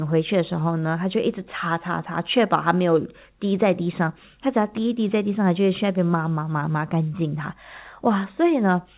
回去的时候呢，他就一直擦擦擦，确保它没有滴在地上。他只要滴一滴在地上，他就会去那边抹抹抹抹干净它。哇，所以呢，